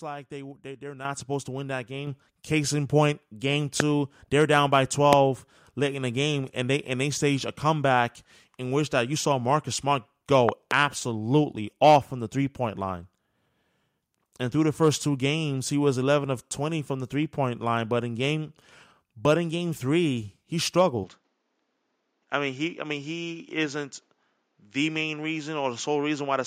like they, they they're not supposed to win that game. Case in point, game two, they're down by twelve late in the game, and they and they stage a comeback in which that you saw Marcus Smart go absolutely off from the three point line. And through the first two games, he was eleven of twenty from the three point line, but in game, but in game three, he struggled. I mean, he I mean he isn't the main reason or the sole reason why the